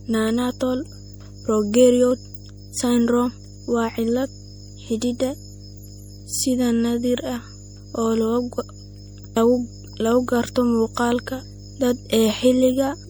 Neonatal progeroid syndrome waa cillad hidde-side naadir ah oo lagu garto muuqaalka da'da ee xilliga